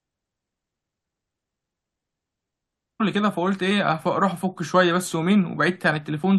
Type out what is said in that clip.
شغل كده فقلت ايه أف- اروح افك شويه بس يومين وبعدت عن التليفون